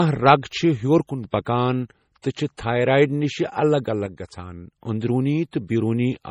کانٛہہ رگ چھِ ہیوٚر کُن پکان تہٕ چھِ تھایرایِڑ نِش الگ الگ گَژھان أنٛدروٗنی تہٕ بیروٗنی